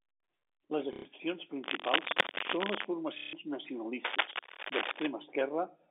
Les excepcions principals són les formacions nacionalistes, d'extrema esquerra